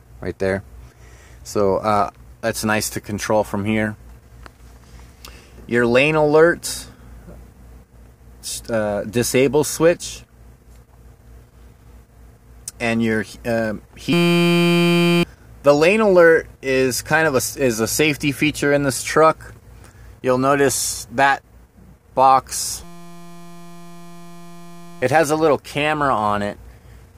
right there. So uh, that's nice to control from here. Your lane alerts uh, disable switch and your uh, heated The lane alert is kind of a, is a safety feature in this truck. You'll notice that box It has a little camera on it,